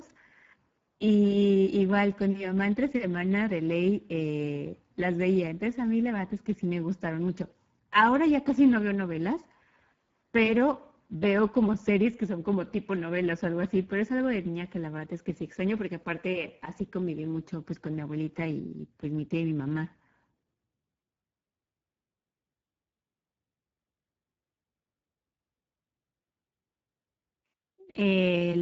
Y igual con mi mamá entre semana de ley eh, las veía. Entonces a mí la verdad es que sí me gustaron mucho. Ahora ya casi no veo novelas pero veo como series que son como tipo novelas o algo así, pero es algo de niña que la verdad es que sí extraño porque aparte así conviví mucho pues con mi abuelita y pues mi tía y mi mamá. Eh,